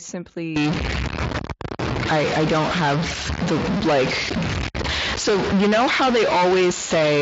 simply I I don't have the like so you know how they always say